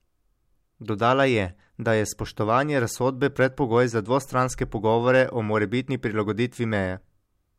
Dodala je, da je spoštovanje razsodbe predpogoj za dvostranske pogovore o morebitni prilagoditvi meje.